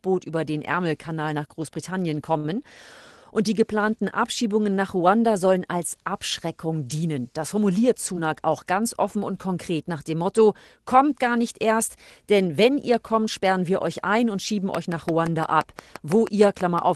über den Ärmelkanal nach Großbritannien kommen und die geplanten Abschiebungen nach Ruanda sollen als Abschreckung dienen. Das formuliert Sunak auch ganz offen und konkret nach dem Motto, kommt gar nicht erst, denn wenn ihr kommt, sperren wir euch ein und schieben euch nach Ruanda ab, wo ihr, Klammer auf